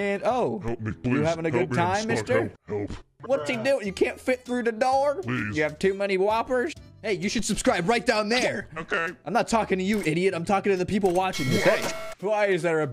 And, oh. Help me, please. You having a help good me. time, mister? Help, help. What's he doing? You can't fit through the door? Please. You have too many whoppers? Hey, you should subscribe right down there. Okay. I'm not talking to you, idiot. I'm talking to the people watching this. Hey. Why is there a